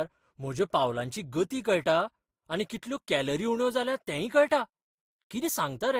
म्हज्या पावलांची गती कळटा आनी कितल्यो कॅलरी उण्यो जाल्यो तेंय कळटा? कितें सांगता रे?